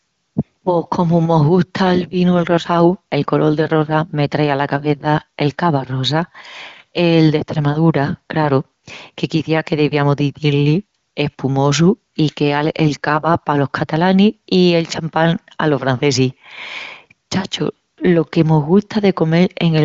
Pos comu mos gusta'l vinu el rosau, el colol-de-rosa me trai ala cabeça el cava rosa, el d'Estremaúra, craru. Que quiciás que deviamus d'izí-li espumosu i queal el cava palos catalanis i el champán alos francesis. Chacho, lo que mos gusta de comel en el